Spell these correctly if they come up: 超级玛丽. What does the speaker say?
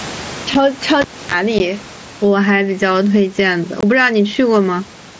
超超玛丽。我还比较推荐的，我不知道你去过吗？